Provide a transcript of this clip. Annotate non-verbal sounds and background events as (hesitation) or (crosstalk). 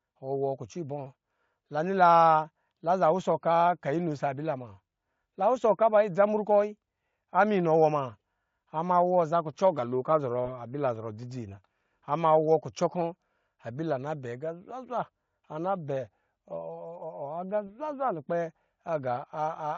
ɔwɔ kuɔ ɔ ibɔ (hesitation) la ni la ɔka kayinu ɔsɔ abila ma la wusɔ ka ba ayi dza mrɔ kɔ wayi ama inɔ wɔ ma ama wɔ aza kucɔ agalo kɔ azɔrɔ dzidzi na ama wɔ kucɔnkɔ abila ana bɛ aga zwazwa lukpɛ aga (hesitation)